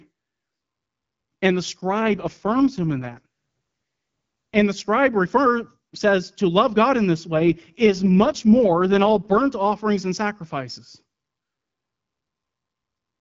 And the scribe affirms him in that. And the scribe refer, says to love God in this way is much more than all burnt offerings and sacrifices.